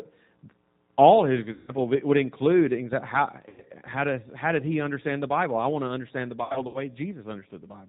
all his example would include how, how, does, how did he understand the Bible? I want to understand the Bible the way Jesus understood the Bible.